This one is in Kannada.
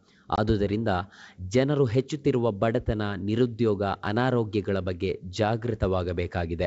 ಆದುದರಿಂದ ಜನರು ಹೆಚ್ಚುತ್ತಿರುವ ಬಡತನ ನಿರುದ್ಯೋಗ ಅನಾರೋಗ್ಯಗಳ ಬಗ್ಗೆ ಜಾಗೃತವಾಗಬೇಕಾಗಿದೆ